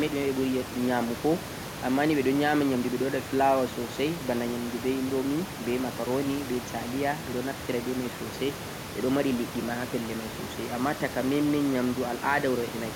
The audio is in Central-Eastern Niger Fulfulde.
ɗume on ɓe ɓuri nyaamugo. ammaa ni ɓe ɗo nyaama nyaamndu, ɓe ɗo waɗa flour soosay, bana nyaamndu ɓe indomie, be macaroni, be taliya ɓe naftira be may soosay, ɓe ɗo mari liɗɗi ma ha pelle may soosay, ammaa takamemme nyaamndu wuro may